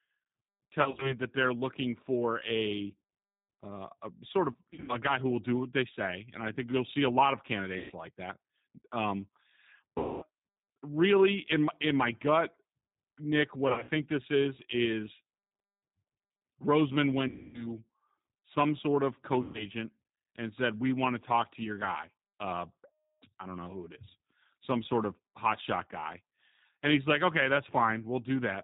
tells me that they're looking for a, uh, a sort of, you know, a guy who will do what they say. And I think you'll see a lot of candidates like that. Um, really, in my, in my gut, Nick, what I think this is is Roseman went to some sort of coach agent and said, "We want to talk to your guy, uh, I don't know who it is, some sort of hotshot guy." And he's like, "Okay, that's fine. We'll do that,